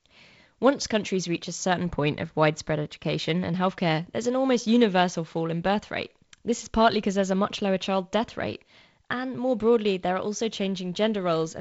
Once countries reach a certain point of widespread education and healthcare, there's an almost universal fall in birth rate. This is partly because there's a much lower child death rate, and more broadly, there are also changing gender roles and